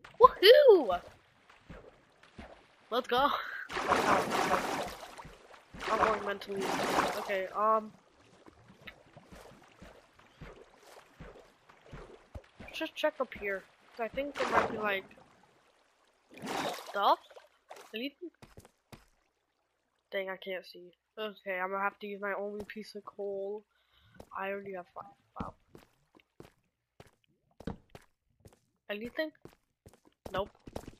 Woohoo! Let's go. I'm going mentally. Okay, um. let's just check up here. I think there might be like stuff. Anything? Dang, I can't see. Okay, I'm gonna have to use my only piece of coal. I already have five. Wow. Anything? Nope.